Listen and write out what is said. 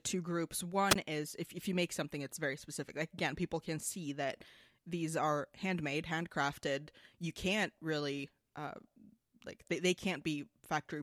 two groups one is if, if you make something it's very specific like again people can see that these are handmade handcrafted you can't really uh, like they, they can't be factory